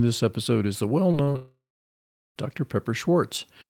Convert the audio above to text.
this episode is the well known Dr. Pepper Schwartz.